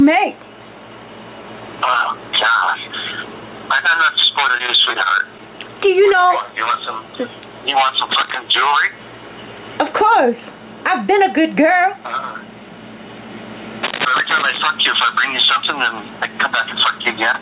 make. Oh, gosh. I thought not to you, sweetheart. Do you know... You want some, you want some fucking jewelry? Of course. I've been a good girl. Uh, every time I fuck you, if I again?